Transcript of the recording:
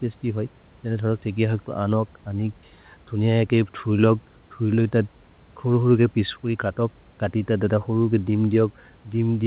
तेरेय थ गेजे ख, तेकिह हाक् तु अनक्।